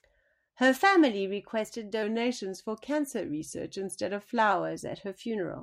Her family requested donations for cancer research instead of flowers at her funeral.